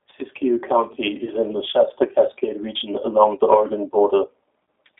Siskiyou County is in the Shasta Cascade region along the Oregon border.